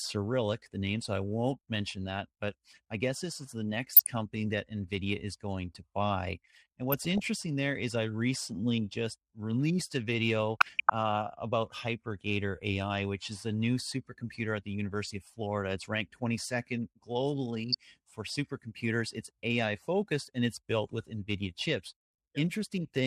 Cyrillic, the name. So I won't mention that, but I guess this is the next company that NVIDIA is going to buy. And what's interesting there is I recently just released a video uh, about HiPerGator AI, which is a new supercomputer at the University of Florida. It's ranked 22nd globally for supercomputers. It's AI focused and it's built with NVIDIA chips. Interesting thing